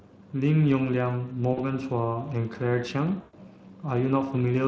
Lim Yong Liang Morgan Chua and Claire Chiang are you not familiar